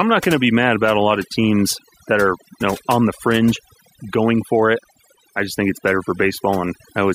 not going to be mad about a lot of teams that are you know on the fringe going for it. I just think it's better for baseball, and I always